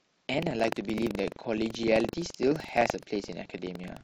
and I'd like to believe that collegiality still has a place in academia